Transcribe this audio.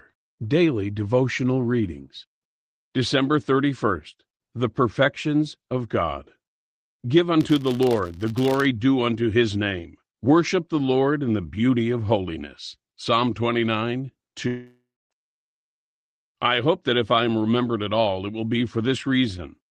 daily devotional readings. December 31st, The Perfections of God. Give unto the Lord the glory due unto his name. Worship the Lord in the beauty of holiness. Psalm 29, 2. I hope that if I am remembered at all, it will be for this reason.